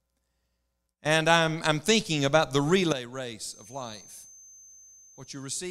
And I'm, I'm thinking about the relay race of life what you